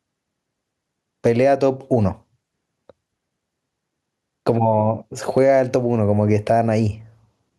Pelea top uno. Como juega el top uno como que están ahí.